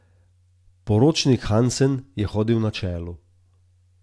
Poročnik Hansen je hodil na čelu.